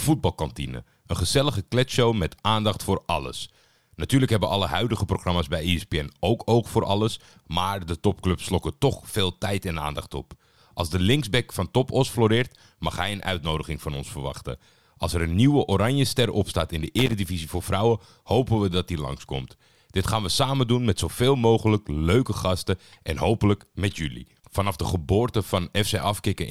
voetbalkantine. Een gezellige kletshow met aandacht voor alles. Natuurlijk hebben alle huidige programma's bij ESPN ook oog voor alles, maar de topclubs slokken toch veel tijd en aandacht op. Als de linksback van Topos floreert, mag hij een uitnodiging van ons verwachten. Als er een nieuwe oranje ster opstaat in de eredivisie voor vrouwen, hopen we dat die langskomt. Dit gaan we samen doen met zoveel mogelijk leuke gasten en hopelijk met jullie. Vanaf de geboorte van FC Afkikken